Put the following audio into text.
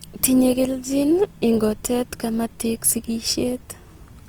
Tinye kelchin ingotet kamatik sigisheeet